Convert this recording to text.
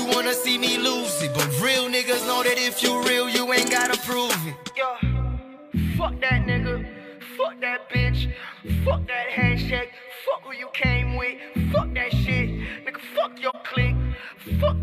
wanna see me lose it, but real niggas know that if you real, you ain't gotta prove it. Yeah, fuck that nigga. Fuck that bitch. Fuck that handshake. Fuck who you came with. Fuck that shit. Nigga, fuck your clique. Fuck